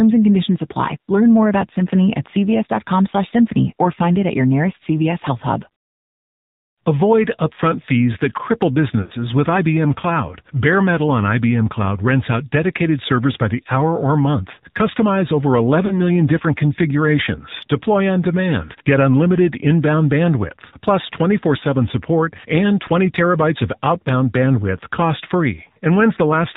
Terms and conditions apply. Learn more about Symphony at cvs.com/symphony or find it at your nearest CVS Health Hub. Avoid upfront fees that cripple businesses with IBM Cloud. Bare Metal on IBM Cloud rents out dedicated servers by the hour or month. Customize over 11 million different configurations. Deploy on demand. Get unlimited inbound bandwidth, plus 24/7 support and 20 terabytes of outbound bandwidth cost-free. And when's the last